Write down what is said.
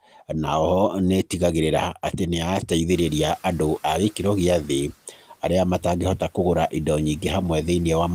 Na oho nĩ ĩtigagĩrĩra atĩ nĩ yateithĩrĩria andũ a gĩkĩro gĩa thĩ, arĩa matangĩhota kũgũra indo nyingĩ hamwe thĩinĩ wa